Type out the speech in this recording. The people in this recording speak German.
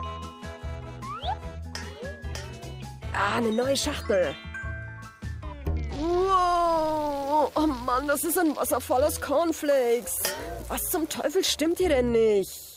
Ah, eine neue Schachtel. Wow. Oh Mann, das ist ein Wasser voller Cornflakes. Was zum Teufel stimmt hier denn nicht?